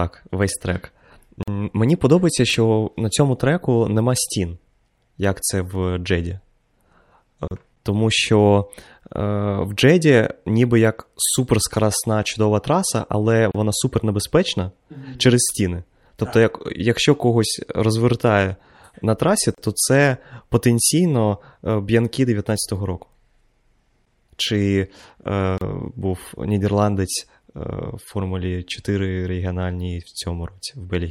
так, весь трек. Мені подобається, що на цьому треку нема стін як це в Джеді. Е, тому що е, в Джеді ніби як суперскоросна чудова траса, але вона супер небезпечна через стіни. Тобто, як, якщо когось розвертає на трасі, то це потенційно е, б'янки 19-го року. Чи е, був нідерландець е, в Формулі 4 регіональній в цьому році в Бельгії.